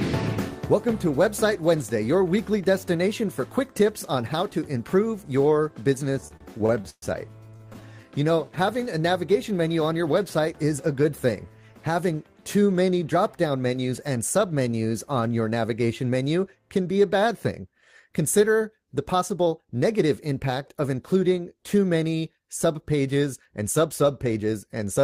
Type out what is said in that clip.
Welcome to Website Wednesday, your weekly destination for quick tips on how to improve your business website. You know, having a navigation menu on your website is a good thing. Having too many drop down menus and submenus on your navigation menu can be a bad thing. Consider the possible negative impact of including too many subpages and sub sub pages and sub